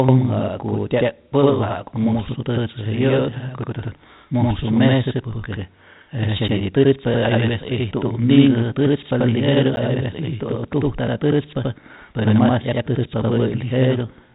ja'ku tya'kpä'u, ja'ku musu tätzä je yo'te, jakutät musu mesa, por que jejtzyeti tätzpa, hay vece ijtuäk ninhkä tätzpa lijeru, hay vece ijtuäk tuj nta tätzpa, pero mas 'yak tätzppä'i lijeru